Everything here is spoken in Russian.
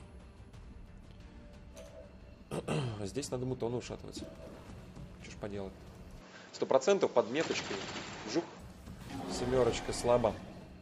Здесь надо мутоны ушатывать. Что ж поделать. Сто процентов под меточкой. Жух. Семерочка слабо.